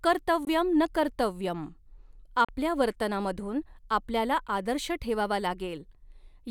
अकर्तव्यं न कर्तव्यं, आपल्या वर्तनामधून आपल्याला आदर्श ठेवावा लागेल